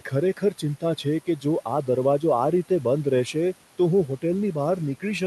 ખરેખર ચિંતા છે કે જો આ દરવાજો આ રીતે બંધ રહેશે તો હું હોટલની બહાર નીકળી